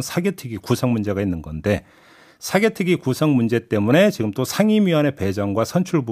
사개특위 구성 문제가 있는 건데 사개특위 구성 문제 때문에 지금 또 상임위원회 배정과 선출